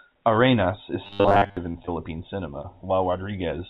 Arenas is still active in Philippine cinema while Rodriguez